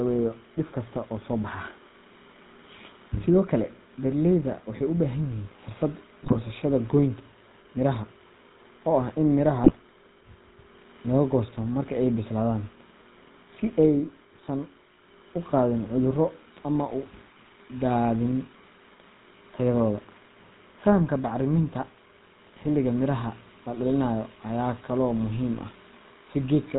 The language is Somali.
daweeyo dhib kasta oo soo baxa. Sidoo kale, beeraleyda waxay u baahan yihiin xirfad goosashada goynta miraha oo ah in miraha laga goosto marka ay bislaadaan si aysan u qaadin cudurro ama u daadin tayadooda. Fahamka bacriminta xilliga miraha la dhalinayo ayaa kaloo muhiim ah si geedka